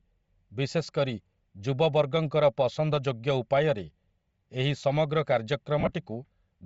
ବିଶେଷକରି ଯୁବବର୍ଗଙ୍କର ପସନ୍ଦଯୋଗ୍ୟ ଉପାୟରେ ଏହି ସମଗ୍ର କାର୍ଯ୍ୟକ୍ରମଟିକୁ